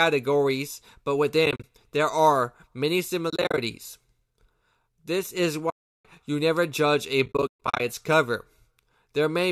categories, but within there are many similarities. This is why you never judge a book by its cover there may